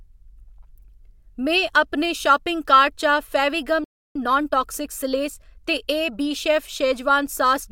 में अपने shopping cart चा फेविगम नान टाक्सिक सलेस ते एह् बिशैफ शेजवान सास